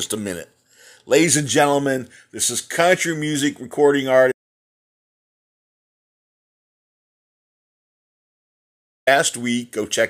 just a minute. Ladies and gentlemen, this is country music recording artist past week. Go check